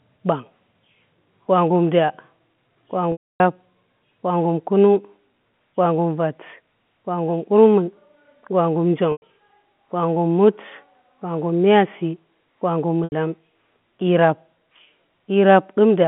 gwang, gwangyum, da, rap, kunung, gwangyum qurmun, gwangyum njong, gwangyum mut, gwangyum myazi, gwangyum mud lam, dyi rap,. dyi rap qum da,